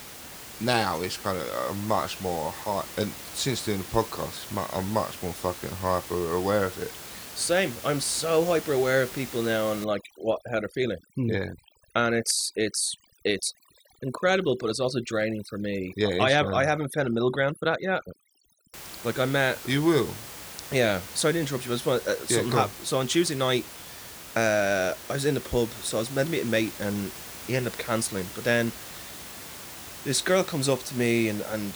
now it's kind of a much more high, and since doing the podcast, I'm much more fucking hyper aware of it. Same. I'm so hyper aware of people now and like what how they're feeling. Yeah. Hmm. And it's it's it's incredible, but it's also draining for me. Yeah, I have. Draining. I haven't found a middle ground for that yet. Uh, like I met. You will. Yeah. Sorry to interrupt you. But I just want uh, something yeah, happened. So on Tuesday night, uh, I was in the pub. So I was meant to meet a mate, and he ended up cancelling. But then this girl comes up to me, and and